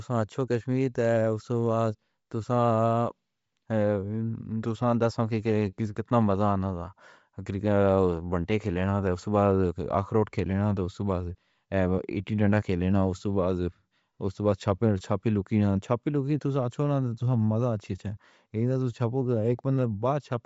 تُساں اچھا کشمیر۔ اُس وخت تُس۔ تُس دساں دی کتنا مزا آنا۔ کرکٹ بنٹے کھیݙانا تے اُس وخت اخروٹ کھیݙنا تے اُس وکت اِٹی ڈنڈا کھیݙنا، اُس وکت، اُس وکت چھاپے، چھاپے لُکنا، چھاپے لُکنا تُس اچھو ناں تو مزا اچھا چھا۔ چھپا اک وار چھپا